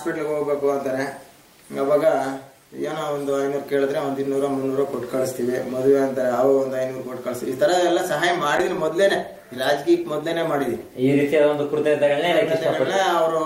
ಹಾಸ್ಪಿಟ್ಲಿಗೆ ಹೋಗ್ಬೇಕು ಅಂತಾರೆ ಅವಾಗ ಏನೋ ಒಂದು ಐನೂರು ಕೇಳಿದ್ರೆ ಒಂದು ಇನ್ನೂರ ಮುನ್ನೂರ ಕೊಟ್ಟು ಕಳಿಸ್ತೀವಿ ಮದುವೆ ಅಂತಾರೆ ಅವಾಗ ಒಂದು ಐನೂರು ಕೊಟ್ಟು ಕಳ್ಸಿ ಈ ಥರ ಎಲ್ಲ ಸಹಾಯ ಮಾಡಿದ್ರೆ ಮೊದಲೇನೆ ರಾಜಕೀಯಕ್ಕೆ ಮೊದಲೇನೆ ಮಾಡಿದ್ವಿ ಈ ರೀತಿಯ ಒಂದು ಕೃತಜ್ಞತೆಗಳನ್ನ ಅವರು